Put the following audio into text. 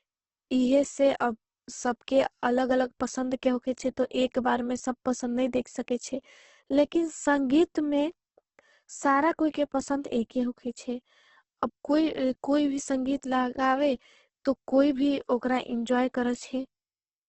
अलग अलग पसंद होगईच्छे तो एक बार। में सब पसंद नहीं देख सकेच्छे लेकिन संगीत में। सारा कोई के पसंद एक होगईच्छे कोई भी संगीत। लागावे तो कोई भी उकरा इंजॉय करच्छे